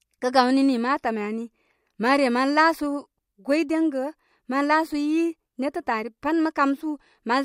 Kə gawni nii matami ani, mən re ma laasu gwi dengə, mə laa yi, netətə' ari pat mə kamsu. Mən